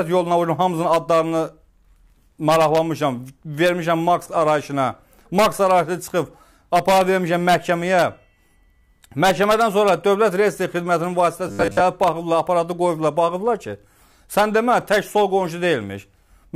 yoluna uydum, hamısının adlarını maraqlanmışam, vermişəm Max arayışına. Max arayışına çıxıb aparıb vermişəm məhkəməyə. Məhkəmədən sonra Dövlət Reestri xidmətinin vasitəsilə gəlib baxıblar, aparatı qoyublar, baxıblar ki, sən demə tək sol qonşu deyilmiş